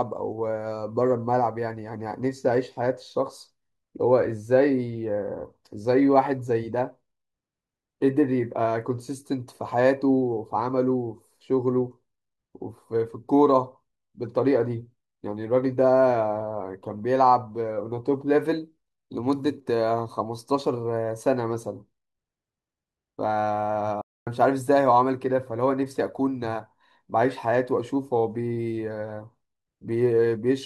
او آه، بره الملعب يعني يعني نفسي اعيش حياة الشخص اللي هو ازاي آه، ازاي واحد زي ده قدر يبقى كونسيستنت في حياته وفي عمله وفي شغله وفي في الكورة بالطريقة دي يعني الراجل ده كان بيلعب اون توب ليفل لمدة 15 سنة مثلا فأنا مش عارف ازاي هو عمل كده فاللي هو نفسي أكون بعيش حياته وأشوف هو بي بي بيشرب